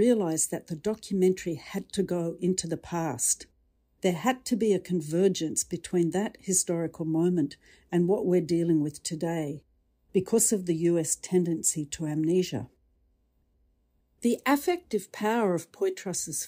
realize that the documentary had to go into the past there had to be a convergence between that historical moment and what we're dealing with today because of the US tendency to amnesia. The affective power of Poitras's